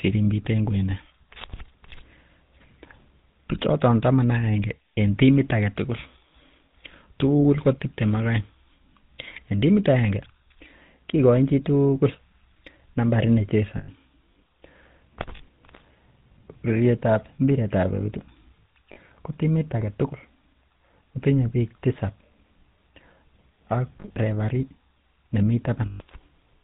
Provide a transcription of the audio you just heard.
sirimbit en kwenet bichoton taman ak agenge en timit ake tugul ko tiptem ak oeng. En timit aenge kikoin chitugul nambarit nechesoni. Ureriet ab mpiret ab eut ih ko timit ake tugul kotinye biik tisap ak referee nemii taban